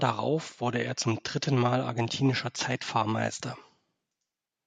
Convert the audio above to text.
darauf wurde er zum dritten Mal argentinischer Zeitfahrmeister.